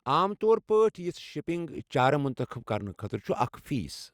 عام طور پٲٹھۍ، یژھ شپنگ چارٕ منتخب کرنہٕ خٲطرٕ چھُ اکھ فیس